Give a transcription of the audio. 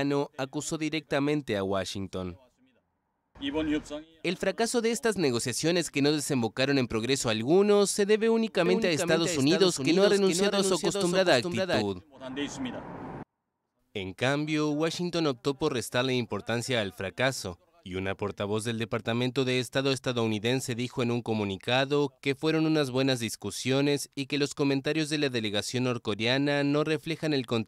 acusó directamente a Washington. El fracaso de estas negociaciones que no desembocaron en progreso alguno se debe únicamente a Estados Unidos que no ha renunciado a su acostumbrada actitud. En cambio, Washington optó por restarle importancia al fracaso, y una portavoz del Departamento de Estado estadounidense dijo en un comunicado que fueron unas buenas discusiones y que los comentarios de la delegación norcoreana no reflejan el